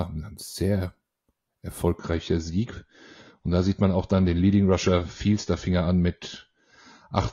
ein sehr erfolgreicher Sieg. Und da sieht man auch dann den Leading Rusher Fields der Finger an mit